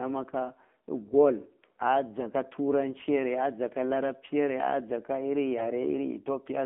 nam aka gold ah jaka turanchi yare ah jaka larabchi yare ali jaka iri yare iri ethopia,